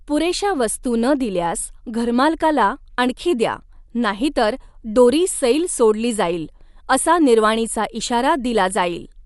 पुरेशा वस्तू न दिल्यास घरमालकाला, आणखी द्या नाहीतर दोरी सैल सोडली जाईल, असा निर्वाणीचा इशारा दिला जाईल.